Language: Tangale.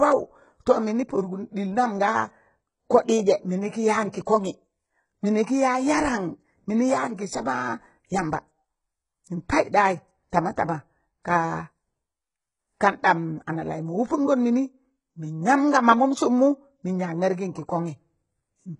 kabawụ to mịnị pọdụkụ ɗịl nam ngaa kọɗịzẹ mịnị yaan kị kọngị mịnị kị ya yarann mịnị yaan kị sama yamba n payịk ɗayị tama tama, ka kanɗam ana laịmụ wụpọngọn mịnị, mịn yam ga mamụm sụmmụ mịn yaag mẹrgịn kị kọngị